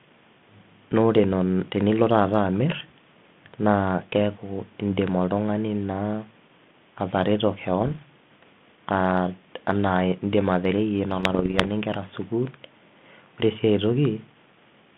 naa ore enon tenilo taata amirr naa keeku indim oltung'ani naa atareto kewon uh anaa indim atereyie nana ropiyiani inkera sukuul ore sii ae toki